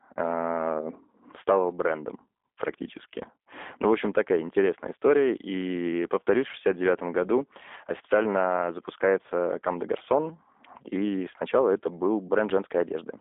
э, стала брендом практически. Ну, в общем, такая интересная история. И, повторюсь, в 69 году официально запускается Кам де Гарсон, и сначала это был бренд женской одежды.